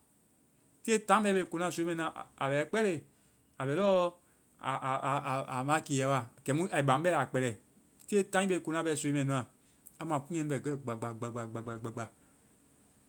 Te taŋ i bɛ i kona soii mɛ nu a. A bɛ wɛ kpɛ leŋ. A bɛ lɔɔ a ma kiɛ wa. Kɛmu ai baŋ bɛ a kpɛlɛ. Te taŋ bɛ, i bɛ i kona soii mɛ nu a. Amu a kuŋyɛ bɛ kɛ gbagba-gbagba, gbagba-gbagba.